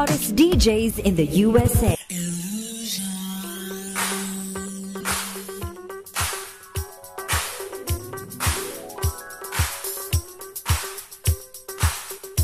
hottest DJs in the USA.